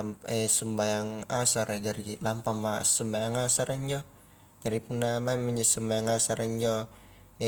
nampa sumbayang asarai, jari lampama sumbayang asara injo, jari punna maingmi injo sumbayang asara injo